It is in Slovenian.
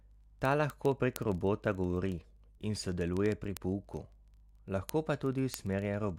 Ta lahko prek robota govori in sodeluje pri pouku, lahko pa tudi usmerja